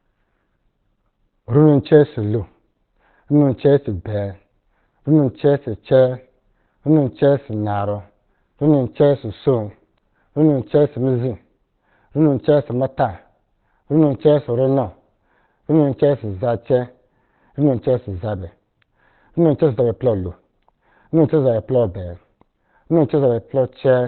Runo abɛɛ ɔsɔ̄ lo, Runo abɛɛ ɔsɔ̄ runo abɛɛ ɔsɔ̄ acɛɛ, runo abɛɛ ɔsɔ̄ anarɔ, runo abɛɛ ɔsɔ̄ asoo, runo abɛɛ ɔsɔ̄ mizi, runo abɛɛ ɔsɔ̄ muta, runo abɛɛ ɔsɔ̄ runɔ, runo abɛɛ ɔsɔ̄ zacɛ, runo abɛɛ ɔsɔ̄ zabɛ, runo abɛɛ ɔsɔ̄ zabɛ plɔ lon, runo abɛɛ ɔsɔ̄ zabɛ plɔ abɛɛ, runo abɛɛ ɔsɔ̄ zabɛ plɔ acɛɛ,